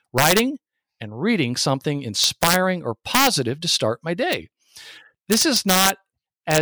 writing, and reading something inspiring or positive to start my day. This is not as